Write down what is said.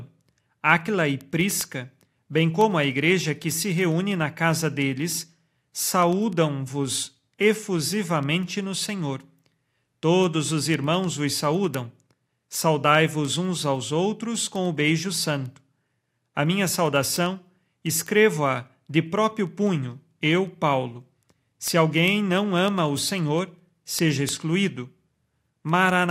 Áquila e Prisca bem como a igreja que se reúne na casa deles, saúdam-vos efusivamente no Senhor. Todos os irmãos vos saúdam. Saudai-vos uns aos outros com o beijo santo. A minha saudação escrevo-a de próprio punho, eu, Paulo. Se alguém não ama o Senhor, seja excluído.